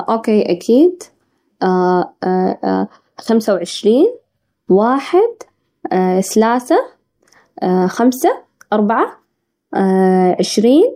أوكي، أكيد، خمسة وعشرين، واحد، ثلاثة، خمسة، أربعة، عشرين،